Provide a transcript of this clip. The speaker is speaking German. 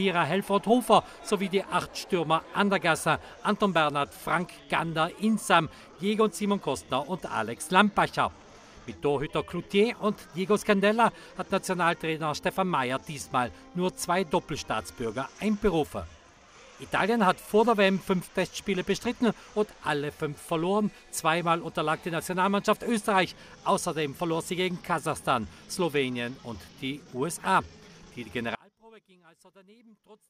Helfer und Hofer sowie die acht Stürmer Andergasser, Anton Bernhard, Frank Gander, Insam, Diego und Simon Kostner und Alex Lampacher. Mit Torhüter Cloutier und Diego Scandella hat Nationaltrainer Stefan Mayer diesmal nur zwei Doppelstaatsbürger einberufen. Italien hat vor der WM fünf Testspiele bestritten und alle fünf verloren. Zweimal unterlag die Nationalmannschaft Österreich. Außerdem verlor sie gegen Kasachstan, Slowenien und die USA. Die Generalprobe ging also daneben. Trotzdem